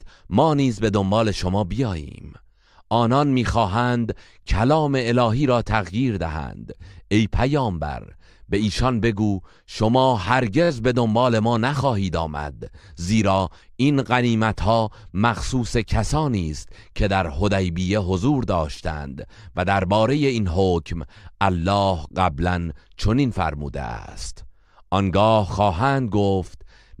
ما نیز به دنبال شما بیاییم آنان میخواهند کلام الهی را تغییر دهند ای پیامبر به ایشان بگو شما هرگز به دنبال ما نخواهید آمد زیرا این غنیمت ها مخصوص کسانی است که در حدیبیه حضور داشتند و درباره این حکم الله قبلا چنین فرموده است آنگاه خواهند گفت